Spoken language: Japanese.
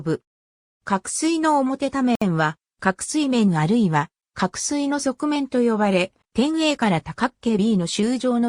ぶ。角水の表多面は、角水面あるいは、角水の側面と呼ばれ、点 A から多角形 B の周上の